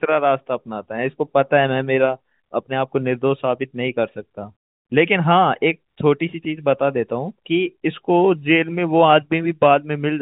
रास्ता अपनाता है इसको पता है मैं मेरा अपने आप को निर्दोष साबित नहीं कर सकता लेकिन हाँ एक छोटी सी चीज बता देता हूँ कि इसको जेल में वो आदमी भी बाद में मिल